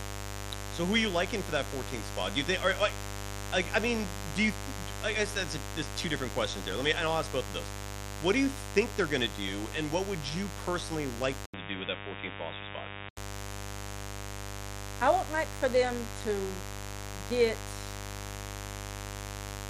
So who are you liking for that 14th spot? Do you think or like like I mean, do you I guess that's a, there's two different questions there. Let me and I'll ask both of those. What do you think they're going to do and what would you personally like them to do with that 14th roster spot? I would like for them to get